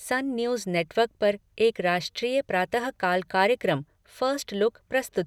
सन News Network पर एक राष्ट्रीय प्रातःकाल कार्यक्रम, फर्स्ट लुक प्रस्तुत